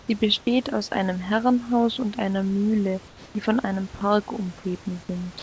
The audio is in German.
Sie besteht aus einem Herrenhaus und einer Mühle, die von einem Park umgeben sind.